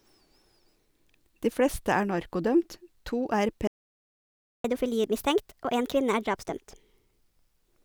De fleste er narkodømt, to er pedofili-mistenkt og en kvinne er drapsdømt.